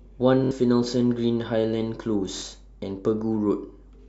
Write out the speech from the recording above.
one Finlayson Green Highland Close and Pegu Road